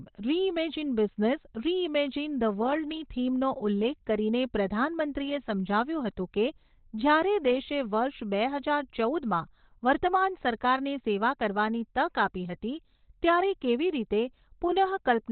reimagine business, reimagine the world નીથીમનો ઉલ્લેખ કરીને પ્રધાનમંત્રીએ સમજાવ્યું હતું કે, જ્યારે દેશે વર્ષ બે હજાર ચૌદમાં વર્તમાન સરકારને સેવા કરવાની તક આપી હતી, ત્યારે કેવી રીતે પુનઃકલ્પના